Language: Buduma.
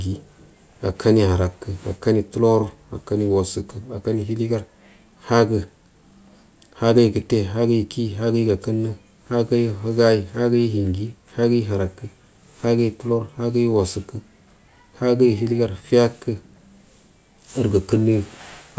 aru higaiyu akanyu hankə aru higaiyu akamyu tulor aru higaiyu akanyu waskə aru higaiya akanyu holigar ara higaiya hagə hagəgu gətte hagəyu kii hagəyu gakunnə hagəyu higai hagəiye hinji hagəya harakə hagəyu tulor bagəyu waskə hagəyu hiligar fiyakə anagakənuəyu-aruhigaiya